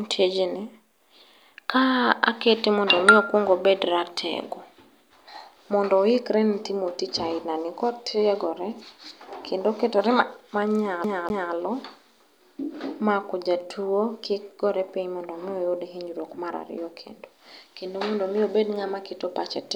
tijni, ka akwaongakete mondo mi okwongobed ratego. Mondo oikre ne timo tich ainani kotiegore kendo oketore manyalo mako jatuo kik gore piny mondo mi oyud hinyruok marariyo kendo. Kendo mondo mi obed ng'ama keto pache te